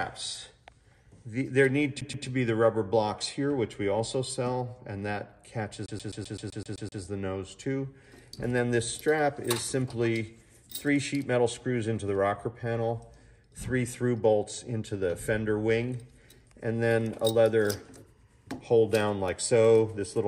straps. The, there need to be the rubber blocks here, which we also sell, and that catches the nose too. And then this strap is simply three sheet metal screws into the rocker panel, three through bolts into the fender wing, and then a leather hold down like so, this little buckle. It gives it